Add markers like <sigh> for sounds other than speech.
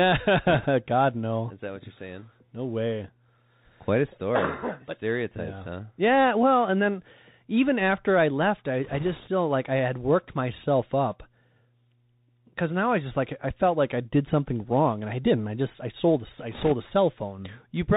Yeah. <laughs> God no. Is that what you're saying? No way. Quite a story. <coughs> Stereotypes, yeah. huh? Yeah. Well, and then even after I left, I, I just still like I had worked myself up because now I just like I felt like I did something wrong and I didn't. I just I sold a, I sold a cell phone. You